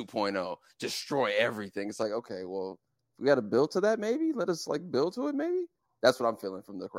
2.0, destroy everything. It's like, okay, well, we got to build to that maybe. Let us like build to it maybe. That's what I'm feeling from the